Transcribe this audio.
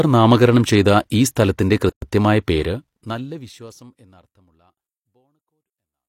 നാമകരണം ചെയ്ത ഈ സ്ഥലത്തിന്റെ കൃത്യമായ പേര് നല്ല വിശ്വാസം എന്ന് അർത്ഥമുള്ള ബോണക്കോർഡ് എന്നാണ്,